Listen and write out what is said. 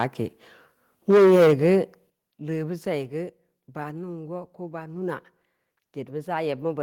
gbaake, wun nyereu geu leu bu za’i geu ba’ nango, ko ba nuna, ded mu za’ yebmu